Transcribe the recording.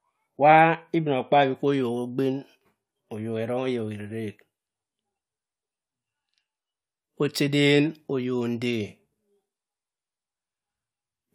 ibinokpaabyi kwa oyoki ogbin, oyok erong oyok irerek ocheden oyok nden